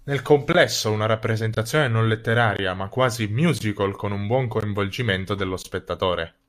Nel complesso una rappresentazione non letteraria, ma quasi musical con un buon coinvolgimento dello spettatore.